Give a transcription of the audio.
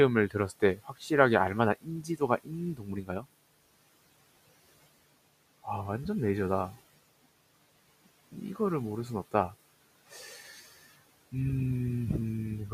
이름을 들었을 때 확실하게 알 만한 인지도가 있는 동물인가요? 아 완전 메이저다. 이거를 모를 순 없다. 음, 음,